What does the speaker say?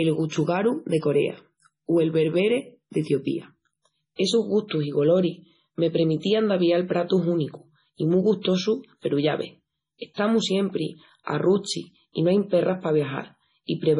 el gochugaru de Corea o el berbere d'Etiopía. Essus gustus i goloris me premitían d'avial pratus únicus i mu gustosus peru ya ves, estamus siempri a ruchi i no ain perras pa viajal i